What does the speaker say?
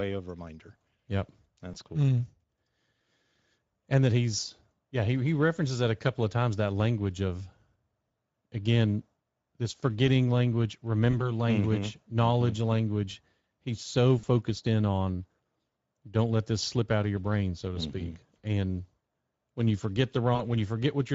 of reminder. Yep, that's cool. Mm. And that he's yeah, he, he references that a couple of times that language of, again, this forgetting language, remember language, mm-hmm. mm-hmm. knowledge mm-hmm. language. He's so focused in on don't let this slip out of your brain, so to mm-hmm. speak. And when you forget the wrong, when you forget what you're